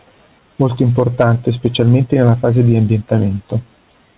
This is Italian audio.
molto importante, specialmente nella fase di ambientamento.